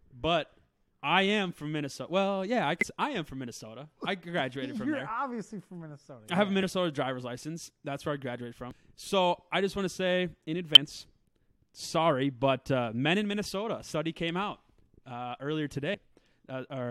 but I am from Minnesota. Well, yeah, I could. I am from Minnesota. I graduated from you're there. You're obviously from Minnesota. I have a Minnesota driver's license. That's where I graduated from. So I just want to say in advance, sorry, but uh, men in Minnesota study came out uh, earlier today. Uh, or